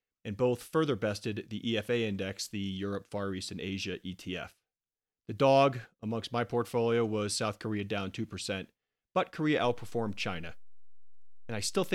And both further bested the EFA index, the Europe, Far East, and Asia ETF. The dog amongst my portfolio was South Korea down 2%, but Korea outperformed China. And I still think